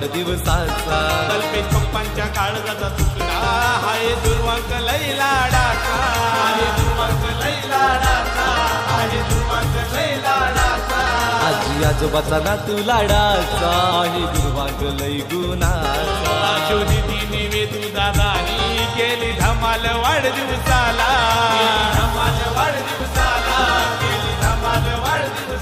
वाढदिवसाचा कल्पेश पप्पांच्या काळजाचा तुकडा हाय दुर्वांक लय लाडाचा लय लाडाचा आजी आजोबाचा नातू लाडाचा आहे दुर्वांक लय गुणाचा शोधी दिनी वेदू दादानी केली धमाल वाढदिवसाला धमाल